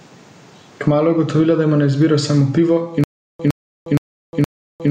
Kmalu je ugotovila, da ima na izbiro samo pivo